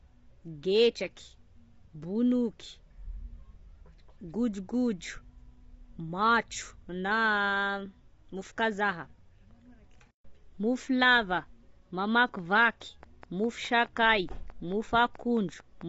getraky, bonoky, godrogodro, matro na mofo kazaha, mofolava, mamakivaky, mofo sakay, mofo akondro,